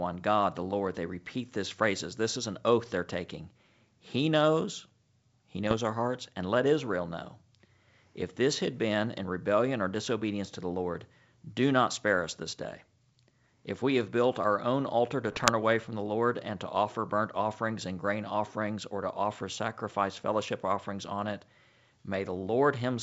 one, God, the Lord. They repeat these phrases. This is an oath they're taking. He knows, He knows our hearts, and let Israel know. If this had been in rebellion or disobedience to the Lord, do not spare us this day. If we have built our own altar to turn away from the Lord and to offer burnt offerings and grain offerings or to offer sacrifice fellowship offerings on it, may the Lord